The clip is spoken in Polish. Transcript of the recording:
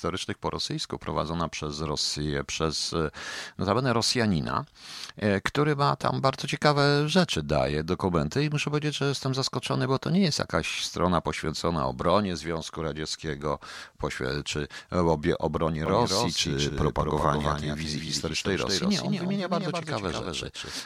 historycznych po rosyjsku, prowadzona przez Rosję, przez e, notabene Rosjanina, który ma tam bardzo ciekawe rzeczy, daje dokumenty i muszę powiedzieć, że jestem zaskoczony, bo to nie jest jakaś strona poświęcona obronie Związku Radzieckiego, czy obronie Rosji, czy propagowania tej wizji historycznej Rosji. Nie, on wymienia bardzo ciekawe rzeczy.